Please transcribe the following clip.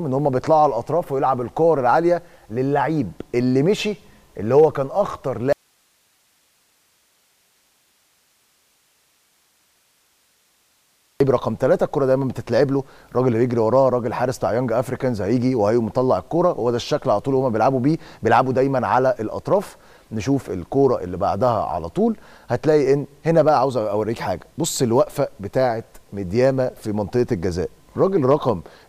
ان هم بيطلعوا على الاطراف ويلعب الكور العاليه للعيب اللي مشي اللي هو كان اخطر لاعب لعيب رقم ثلاثة الكره دايما بتتلعب له راجل اللي بيجري وراه راجل حارس بتاع يونج افريكانز هيجي وهيقوم مطلع الكوره هو ده الشكل على طول هما بيلعبوا بيه بيلعبوا دايما على الاطراف نشوف الكوره اللي بعدها على طول هتلاقي ان هنا بقى عاوز اوريك حاجه بص الوقفه بتاعه مدياما في منطقه الجزاء راجل رقم